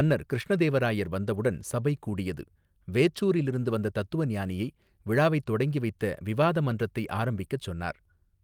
மன்னர் கிருஷ்ணதேவராயர் வந்தவுடன் சபை கூடியது வேற்றூரிலிருந்து வந்த தத்துவஞானியை விழாவைத் தொடங்கி வைத்த விவாத மன்றத்தை ஆரம்பிக்கச் சொன்னார்.